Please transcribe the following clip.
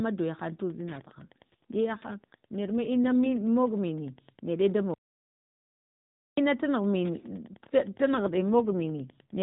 doyo tuzəna tahaŋ yaya haŋ naɗa ma inna mogo mini naɗa da mugo inna tunughuɗa mogo mini